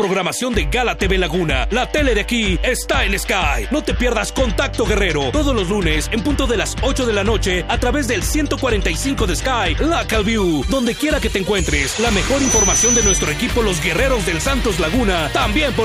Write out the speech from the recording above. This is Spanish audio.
programación de Gala TV Laguna, la tele de aquí, está en Sky. No te pierdas Contacto Guerrero, todos los lunes en punto de las 8 de la noche a través del 145 de Sky, Local View. Donde quiera que te encuentres, la mejor información de nuestro equipo Los Guerreros del Santos Laguna, también por